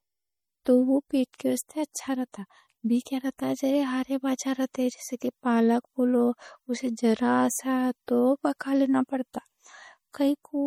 اور ہری پتے جیسے کہ پالک بولو، اسے ذرا سا تو پکا لینا پڑتا، کائیں کوں